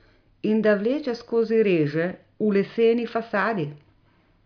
In da vleče skozi reže v leseni fasadi.